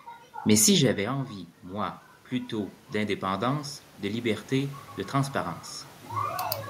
Mais si j’avais envie, moi, plutôt, d’indépendance, de liberté, de transparence?